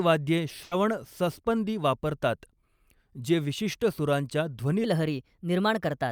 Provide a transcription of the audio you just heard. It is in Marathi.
वाद्ये श्रवण संस्पंदी वापरतात जे विशिष्ट सुरांच्या ध्वनी लहरी निर्माण करतात.